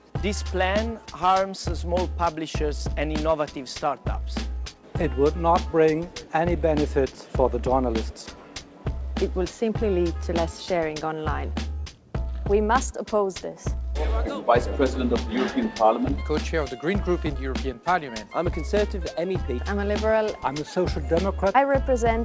This plan harms small publishers and innovative startups. It would not bring any benefits for the journalists. It will simply lead to less sharing online. We must oppose this. Vice President of the European Parliament. Co-chair of the Green Group in the European Parliament. I'm a Conservative MEP. I'm a Liberal. I'm a Social Democrat. I represent